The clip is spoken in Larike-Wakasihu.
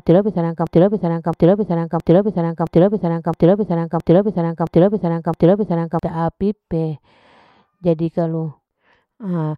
lope sedangkan ta'au pipe jadi kalu ha